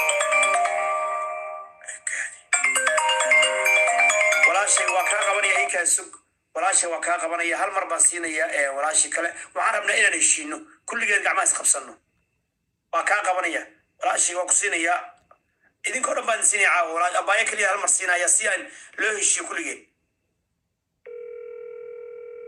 walaashay waa kaa qabanaya ikaa sug walaasha waa kaa qabanaya hal mar baan siinaya ee eh, kale waxaan rabnaa inaan heshiino kulligeen gacmaha isqabsanno waa kaa qabanaya walaashi waa ku siinaya idinkoo dhan baan siinaya caawa abaayo keliya hal mar siinaya si aan loo heshiiyo kulligeen